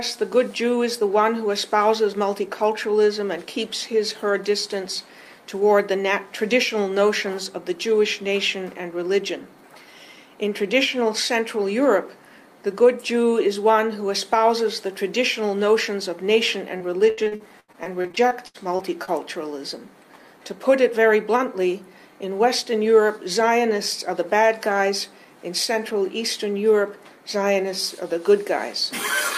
the good Jew is the one who espouses multiculturalism and keeps his her distance toward the nat- traditional notions of the Jewish nation and religion. In traditional Central Europe, the good Jew is one who espouses the traditional notions of nation and religion and rejects multiculturalism. To put it very bluntly, in Western Europe, Zionists are the bad guys. In Central Eastern Europe, Zionists are the good guys.